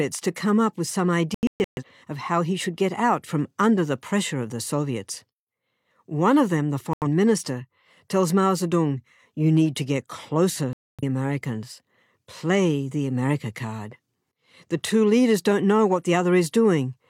to come up with some ideas of how he should get out from under the pressure of the Soviets. One of them, the foreign minister, tells Mao Zedong, You need to get closer Americans. Play the America card. The two leaders don't know what the other is doing,